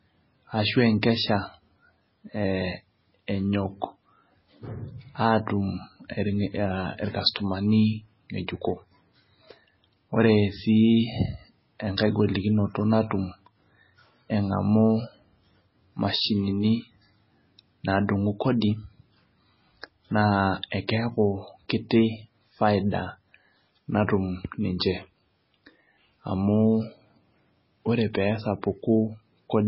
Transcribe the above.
aa enkesha enyok aatum irkastomani ngejuko ore si enkae golikino natum engamu mashinini nadumu kodi na ekeaku kiti faida natum ninche amo ore pesapuki kodi